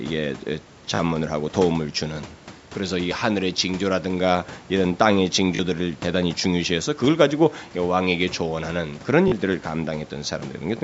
이게 자문을 하고 도움을 주는 그래서 이 하늘의 징조라든가 이런 땅의 징조들을 대단히 중요시해서 그걸 가지고 왕에게 조언하는 그런 일들을 감당했던 사람들은